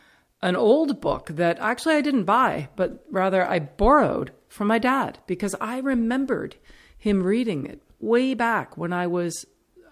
an old book that actually I didn't buy, but rather I borrowed from my dad because I remembered him reading it way back when I was